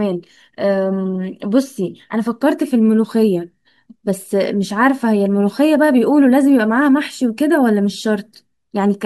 كمان أم، بصي أنا فكرت في الملوخية بس مش عارفة هي الملوخية بقى بيقولوا لازم يبقى معاها محشي وكده ولا مش شرط يعني ك...